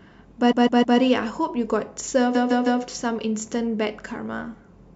buddy I hope you got served some instant bad karma